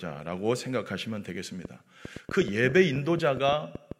인도자라고 생각하시면 되겠습니다. 그 예배 인도자가